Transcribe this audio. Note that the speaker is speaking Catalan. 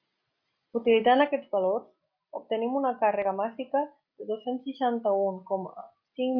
Utilitzant aquests valors obtenim una càrrega màssica de dos-cents seixanta-un coma cinc